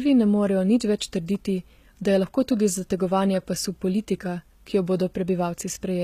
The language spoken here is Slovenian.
ne morejo nič več trditi, da je lahko tudi zategovanje pasu politika, ki jo bodo prebivalci sprejeli.